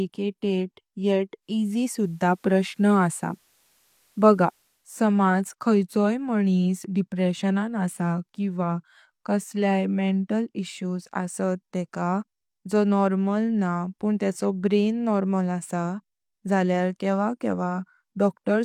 कॉम्प्लीकेटेड येत इजी सुधा प्रश्न आसा, बगा समाज खायचोई माणिस डेप्रेशनान आसा किवा कसल्याय मेंटल इशूज असत। तेका जो नॉर्मल न्हा पुन टेकू ब्रेन नॉर्मल आसा जल्यार केवा केवा डॉक्टर